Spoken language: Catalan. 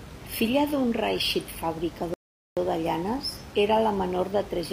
Filla d'un reeixit fabricador de llanes, era la menor de tres